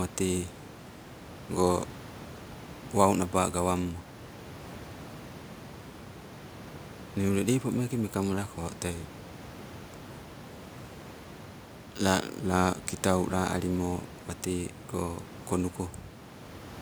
watego, wau naba gawammo. Niule lepo mekee mekamalako tei. kitau laa alimo watago konuko